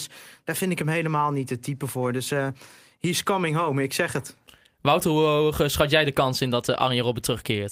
Daar vind ik hem helemaal niet het type voor. Dus uh, he's coming home, ik zeg het. Wouter, hoe schat jij de kans in dat eh, Arjen Robben terugkeert?